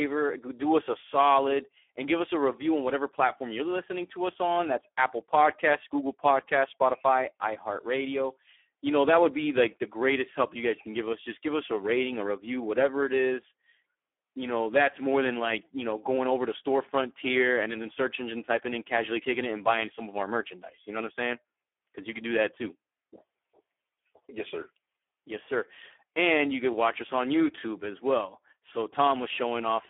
favor, do us a solid, and give us a review on whatever platform you're listening to us on. That's Apple Podcasts, Google Podcasts, Spotify, iHeartRadio. You know, that would be like the greatest help you guys can give us. Just give us a rating, a review, whatever it is. You know, that's more than like, you know, going over to storefront tier and then the search engine typing in, casually kicking it, and buying some of our merchandise. You know what I'm saying? Because you can do that too. Yes, sir. Yes, sir and you could watch us on YouTube as well. So Tom was showing off